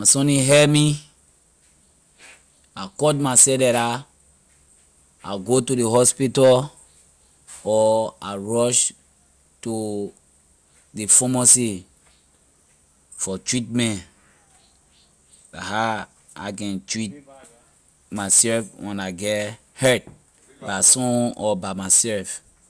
sunni hurt me I cut myself like dah I will go to ley hospital or I rush to ley pharmacy for treatment la how I can treat myself when I get hurt by someone or by myself.